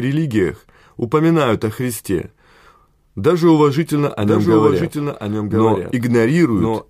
религиях упоминают о Христе, даже уважительно о нем говорят, но игнорируют